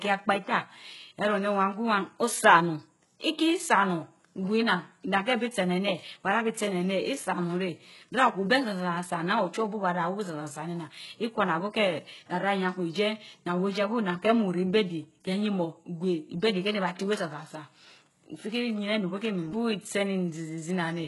ka kpa itaa erun eheh owan gwi wan, osa onun iki sanunun gwe nnan than hebi tsen eneh wara bi tsen eneh isan onun reh rah okue beh tsa san tsa naa ochowor obaa rah weh tsa sasan. Ikwana bu keh arah iyankwe ojen, naa wo jien bu naa keh mu reh bedi, keji mo gweh bedi ken ibah ki weh wan san san san fi ki iyineh mi bu itsen zii zii zii inaan neh